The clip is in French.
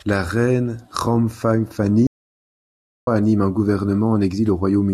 La Reine Ramphaiphanni, Roi, anime un gouvernement en exil au Royaume-Uni.